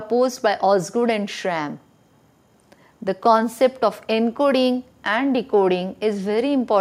proposed by Osgood and Schramm. The concept of encoding and decoding is very